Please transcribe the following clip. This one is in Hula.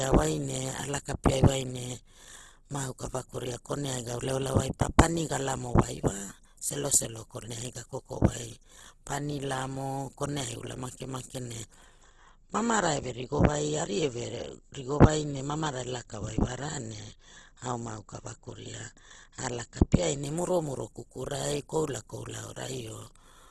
wai ne a laka piai wai ne ma aukavaku ria kone ai ga ulaula wai pa pani ga lamo wai wa seloselo koneai ga kokowai ani lamo, koneai ula makemake ne mamara eve rigowai ari eve rigowa ne mamara e laka wai wara e au ma aukavaku ria ga laka piai muromuro kukunai koulakoula aorai or